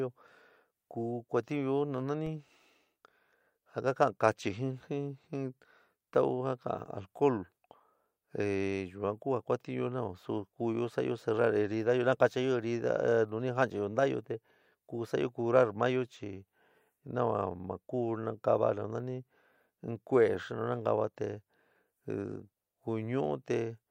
ku kuantiúnyo nanani ja ka ka'an káchi jín jín tau ka ka'an alcohol ehh yuan ku a kuatiúnyo nava su kuúyo sa'ayo cerrar herida nakachaayó herida nu ni jaáanchayo nta´ayo te ku sa'ayo kurar mayo chi nava ma ku nankava nanani in kue'é xaán nankava te kuñu'ú te